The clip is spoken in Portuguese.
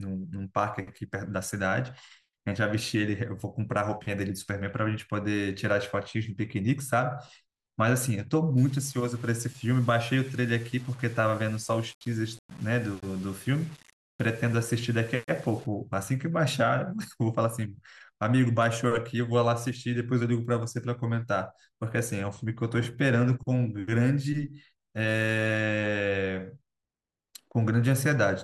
num, num parque aqui perto da cidade. A gente vai vestir ele. Eu vou comprar a roupinha dele de Superman para a gente poder tirar as fotinhas do piquenique, sabe? Mas assim, eu tô muito ansioso para esse filme. Baixei o trailer aqui porque estava vendo só os teasers, né, do, do filme. Pretendo assistir daqui a pouco. Assim que baixar, eu vou falar assim, amigo, baixou aqui, eu vou lá assistir, depois eu ligo para você para comentar. Porque assim, é um filme que eu tô esperando com grande, eh, com grande ansiedade,